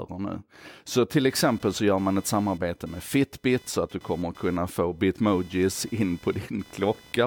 nu. Så till exempel så gör man ett samarbete med Fitbit så att du kommer kunna få Bitmojis in på din klocka,